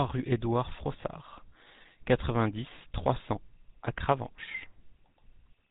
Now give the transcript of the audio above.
rue Édouard Frossard, quatre-vingt-dix, trois cents à Cravanche